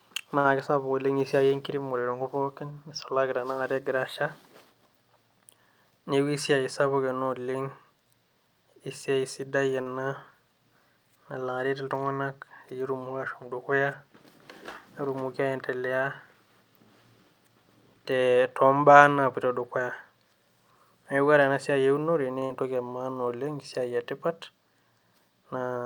na kisapuk oleng esiai enkiremore tenkop pookin, nisulaki tanakata egira asha, neeku esiai sapuk ena oleng, esiai sidai ena nala aret iltung'anak petumoki ashom dukuya, netumoki aendelea tombaa napoito dukuya. Neeku ore enasiai eunore, nentoki emaana oleng esiai etipat, naa